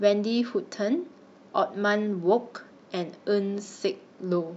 Wendy Hutton Othman Wok and Eng Siak Loy